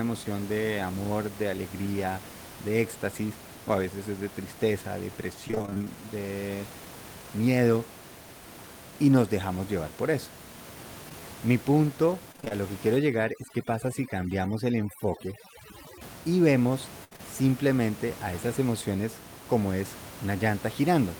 emoción de amor, de alegría, de éxtasis, o a veces es de tristeza, depresión, de miedo, y nos dejamos llevar por eso. Mi punto y a lo que quiero llegar es qué pasa si cambiamos el enfoque y vemos simplemente a esas emociones como es una llanta girando,